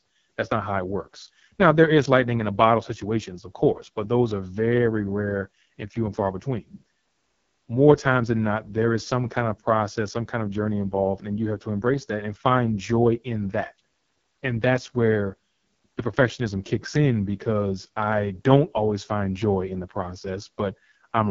That's not how it works. Now, there is lightning in a bottle situations, of course, but those are very rare and few and far between more times than not, there is some kind of process, some kind of journey involved, and you have to embrace that and find joy in that. And that's where the perfectionism kicks in because I don't always find joy in the process, but I'm